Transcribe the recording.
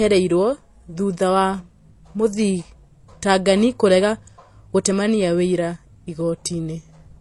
ũreheririo thuta wa mũthitangani kũrega gũtemania wĩ ira igotinĩ